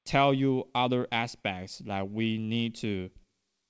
tell you other aspects that we need to